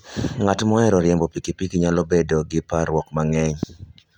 Ng'at mohero riembo pikipiki nyalo bedo gi parruok mang'eny.